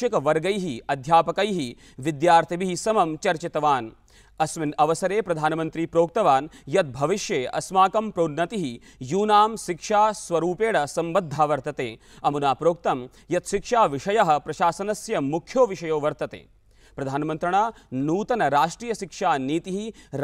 शैक्षिकवर्गैः अध्यापक विद्या समं चर्चितवान् अस्मिन् अवसरे प्रोक्तवा प्रोक्तवान् यत् भविष्ये अस्माकं प्रोन्नतिः यूनां शिक्षास्वरूपेण सम्बद्धा वर्तते अमुना प्रोक्तं यत् प्रशासन प्रशासनस्य मुख्यो विषयो वर्तते